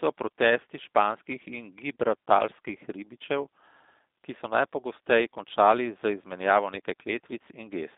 so protesti španskih in gibraltarskih ribičev, ki so najpogosteje končali z izmenjavo nekaj kletvic in gest.